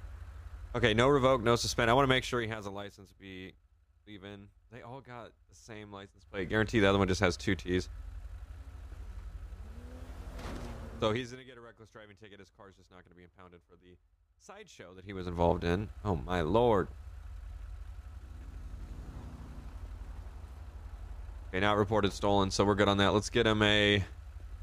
Okay, no revoke, no suspend. I want to make sure he has a license be even. They all got the same license plate. Guarantee the other one just has two T's. So he's going to get a reckless driving ticket. His car's just not going to be impounded for the sideshow that he was involved in. Oh, my lord. Okay, now it reported stolen, so we're good on that. Let's get him a.